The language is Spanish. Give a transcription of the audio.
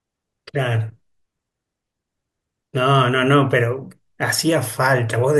Claro. No, no, no, pero hacía falta. Vos